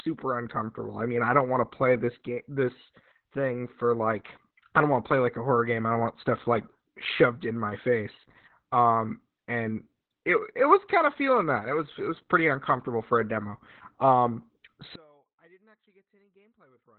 super uncomfortable. I mean, I don't want to play this game this thing for like I don't want to play like a horror game. I don't want stuff like shoved in my face. Um and it it was kind of feeling that. It was it was pretty uncomfortable for a demo. Um so